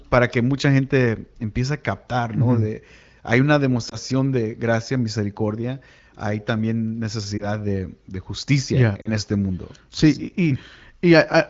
para que mucha gente empiece a captar, ¿no? de, hay una demostración de gracia, misericordia, hay también necesidad de, justicia en este mundo. Sí, y, y,